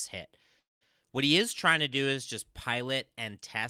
hit. What he is trying to do is just pilot and test